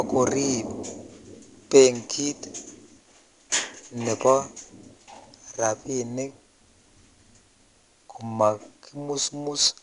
korip benkit nebo rapinik komakimusmus